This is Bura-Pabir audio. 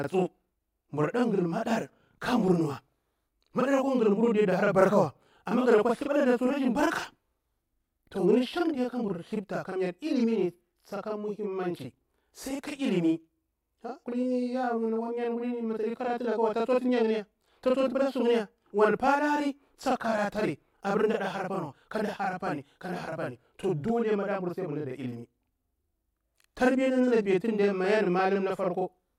gahl maɗan ƙar mu mbura bara kada hara barka, kamya ilimi tsa suna ola, kulini ya haruna tsakwa mah kamya ta hara makaranta wami ta tsuktu mah yinni ya wan palari tsa karatari abur tsiɗe hara apani wa ka mada hara pani ka mda hara apani kulni maɗa burr sai burr nalaɗa ilimi, ilimi natu mda ana wutu farko